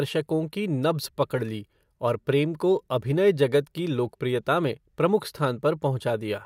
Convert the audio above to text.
दर्शकों की नब्ज पकड़ ली और प्रेम को अभिनय जगत की लोकप्रियता में प्रमुख स्थान पर पहुंचा दिया।